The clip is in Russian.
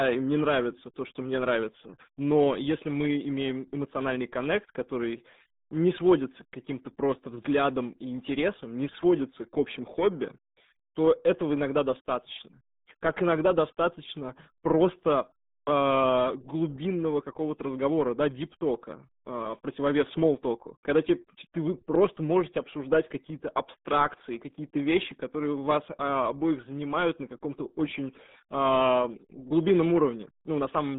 им не нравится то, что мне нравится. Но если мы имеем эмоциональный коннект, который не сводится к каким-то просто взглядам и интересам, не сводится к общим хобби, то этого иногда достаточно. Как иногда достаточно просто а, глубинного какого-то разговора, да, диптока, э, в противовес смолтоку, когда тебе ты, вы просто можете обсуждать какие-то абстракции, какие-то вещи, которые вас э, обоих занимают на каком-то очень э, глубинном уровне, ну, на самом